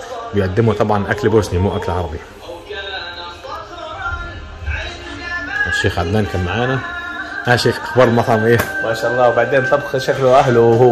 بيقدموا طبعا أكل بوسني مو أكل عربي الشيخ عدنان كان معانا ها شيخ اخبار المطعم ايه؟ ما شاء الله وبعدين طبخ شكله اهله وهو